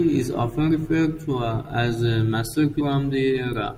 is often referred to as a masterpiece from the era.